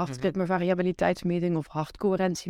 hartritmevariabiliteitsmetingen of hartcoherentiemetingen.